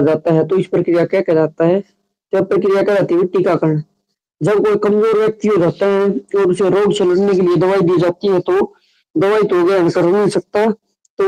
जाता है तो इस प्रक्रिया क्या कहलाता है जब तो प्रक्रिया कहलाती है टीकाकरण जब कोई कमजोर व्यक्ति हो जाता है और उसे रोग से लड़ने के लिए दवाई दी जाती है तो दवाई तो ग्रहण कर नहीं सकता तो